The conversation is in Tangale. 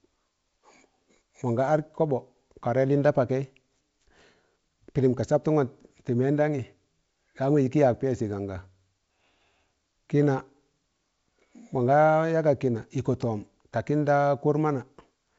mọnga ar kobo ka warẹ lin da pakaị, pịrịm ka sabtụngọn tị mẹndanyị ka ya wẹjị ịkẹ yak pẹsị gan ga. kịna mọnga ya ga kịna ịkọ tọọm, takịn da kọr mana,